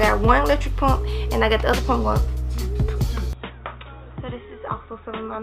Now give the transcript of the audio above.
got one electric pump and I got the other pump going so this is also some of my